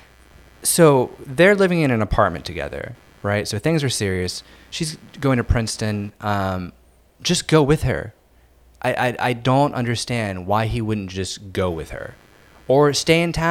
So they're living in an apartment together, right? So things are serious. She's going to Princeton. Um, just go with her. I, I I don't understand why he wouldn't just go with her, or stay in town